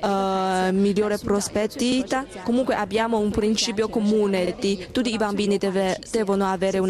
eh, migliore prospettiva. Comunque abbiamo un principio comune di tutti i bambini deve, devono avere una